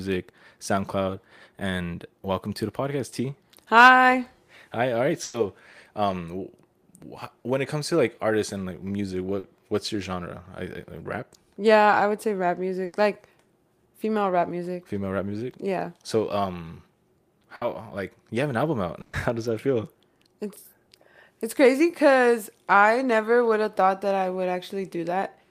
Music, SoundCloud. And welcome to the podcast, T. Hi. Hi. All right. So, um, when it comes to like artists and like music, what what's your genre? I, I, rap. Yeah, I would say rap music, like female rap music. Female rap music. Yeah. So, um, how like you have an album out? How does that feel? It's it's crazy because I never would have thought that I would actually do that.